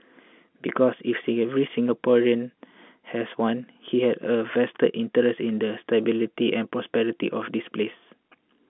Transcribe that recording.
because if every Singaporean has one he has a vested interest in the stability and prosperity of this place